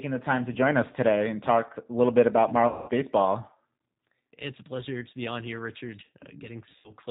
the time to join us today and talk a little bit about Marlins baseball. It's a pleasure to be on here, Richard. Uh, getting so